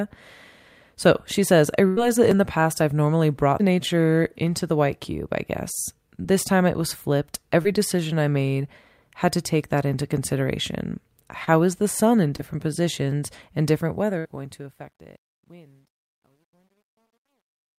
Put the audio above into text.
So she says, I realize that in the past I've normally brought nature into the white cube, I guess. This time it was flipped. Every decision I made had to take that into consideration. How is the sun in different positions and different weather going to affect it? wind. How is it going to respond to wind? Which, by